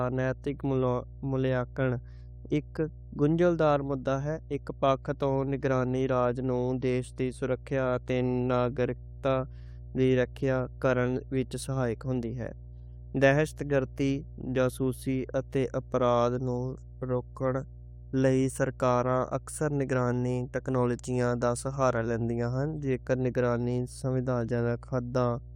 نیتک مولیانکن اک گنجلدار مدّا ہے۔ اک پکھ توں نگرانی دیش دی سرکشا تے ناگرکاں دی رکھیا کرنے وِچ سہائک ہوندی ہے۔ دہشتگردی، جاسوسی اتے اپرادھاں نوں روکن لئی سرکاراں اکثر نگرانی ٹیکنالوجیاں دا سہارا لیندیاں ہن۔ جے کر نگرانی سمویدھانک ہدایات